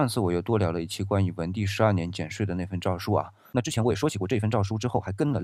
次我又多聊了一期关于文帝十二年减税的那份诏书啊，那之前我也说起过这份诏书，之后还跟了